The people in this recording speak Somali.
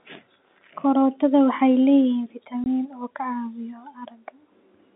Karootada waxay leeyihiin fitamiin A oo ka caawiya aragga.